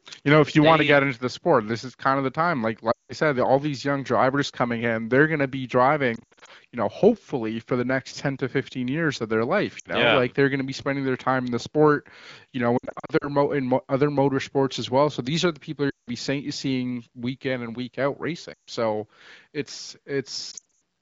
You know, if you want to get into the sport, this is kind of the time. Like like you said, all these young drivers coming in, they're going to be driving, you know, hopefully for the next 10 to 15 years of their life, know? Yeah. Like they're going to be spending their time in the sport, you know, in other mo- in mo- other motorsports as well. So these are the people you're be say- seeing week in and week out racing. So it's it's